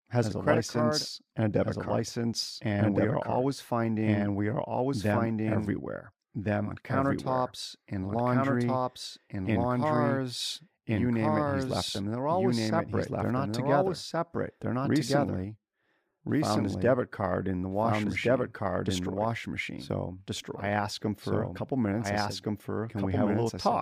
has a credit card, has a license, and a debit card. And we are always finding them everywhere on countertops, in laundry, in cars, you name it, he's left them. And they're always separate, they're not together. Recently, found his debit card in the washing machine, destroyed. So I asked him for a couple minutes. I said,